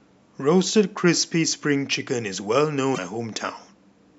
Roasted Crispy Spring Chicken is well known my hometown